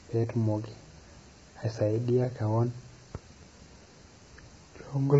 petumoki aisaidia kewon tonkolong'i